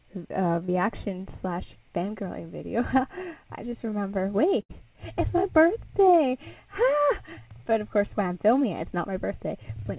uh, reaction slash fangirling video, I just remember, wait, it's my birthday! Ha! but of course, when I'm filming it, it's not my birthday. When